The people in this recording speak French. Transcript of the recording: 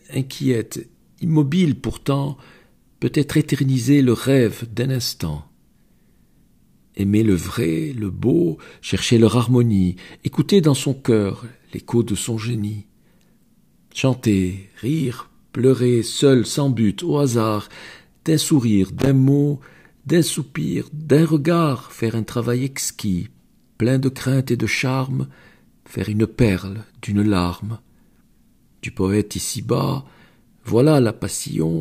inquiète, immobile pourtant, peut-être éterniser le rêve d'un instant. Aimer le vrai, le beau, chercher leur harmonie, écouter dans son cœur l'écho de son génie. Chanter, rire, pleurer, seul, sans but, au hasard, d'un sourire, d'un mot, d'un soupir, d'un regard, faire un travail exquis, plein de crainte et de charme, faire une perle d'une larme. Du poète ici-bas, voilà la passion,